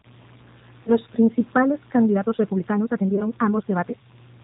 Los principales candidatos republicanos atendieron ambos debates.